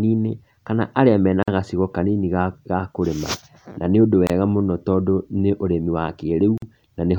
kana arĩa mena gacigo kanini ga ga kũrĩma, na nĩ ũndũ wega mũno tondũ nĩ ũrĩmi wa kĩrĩu na nĩho